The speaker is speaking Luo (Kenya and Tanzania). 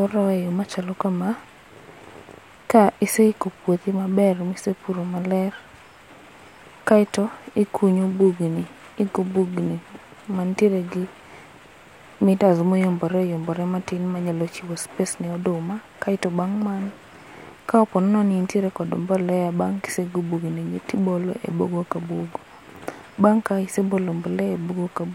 aluora wa e yoo machalo kama, ka iseiko puothi maber ma isepuro maler, kaito ikunyo bugni, iiko bugni mantiere gi mitas ma oyombre oyombre matin manyalo chiwo space ne oduma, kaito bang' mano ka oponi ne intie kod mbolea bang' ka ise bugo gubni tibolo e bugo ka bugo. Bang' ka isebolo mbolea e bugo ka